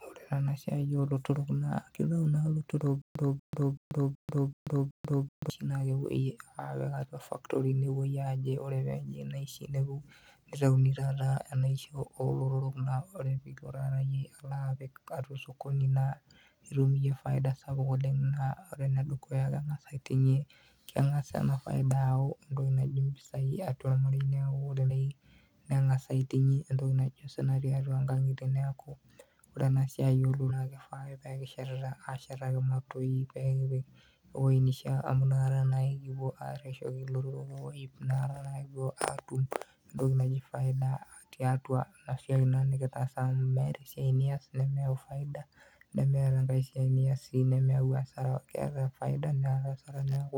teena siai olotorok naa oore enasiai olotorok naa kepuo ilotorok inaishi nepuoi aaya factory nepuoi aaji oore peyie eeji inaishi neitauni taata inaishi olotorok naa oore taata iyie peyie iilo apik atua osokoni naa itum iiyie[cs[faida sapuk oleng naa oore enedukuya keng'sa aiting'ie keng'as eena faida ayau impisai atua ormarei naa oore impisai neng'as aiting'ie entoki naki osina tiatua inkang'ituie niaku oore enasiai olotorok naa keifaa aake peyie kishetiata ashetaki imatoi pee kipik ewueji neishiaa amuu inakata naake kipuo areshoki ilotorok iloip nekipuo aatum entoki naji faida tiatua iina siai naa nekiasita amuu meeta esiai nias nemeyau faida nemeeta esiai nias nemeyau hasara keeta hasara neeta faida